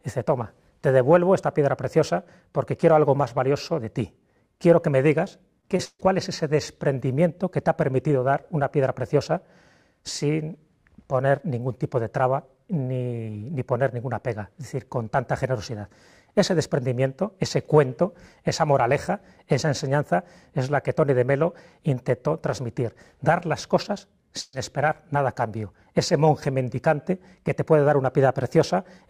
dice, toma, te devuelvo esta piedra preciosa porque quiero algo más valioso de ti, quiero que me digas qué es, cuál es ese desprendimiento que te ha permitido dar una piedra preciosa sin poner ningún tipo de traba ni, ni, poner ninguna pega, es decir, con tanta generosidad. Ese desprendimiento, ese cuento, esa moraleja, esa enseñanza es la que Tony de Melo intentó transmitir, dar las cosas sin esperar nada a cambio. Ese monje mendicante que te puede dar una piedra preciosa